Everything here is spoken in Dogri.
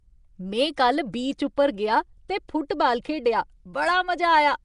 में कल्ल बीच उप्पर गेआ ते फुटबाल खेढेआ। बड़ा मजा आया।